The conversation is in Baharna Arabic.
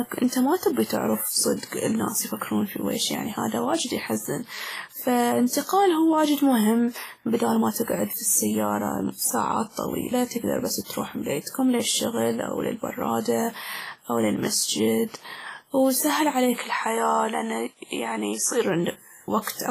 أنت ما تبي تعرف صدق الناس يفكرون في ويش يعني هذا واجد يحزن. فالانتقال هو واجد مهم، بدال ما تقعد في السيارة ساعات طويلة، تقدر بس تروح من بيتكم لي الشغل أو لي البرادة أو لي المسجد. ويسهل عليك الحياة لأنه يعني يصير عندك وقت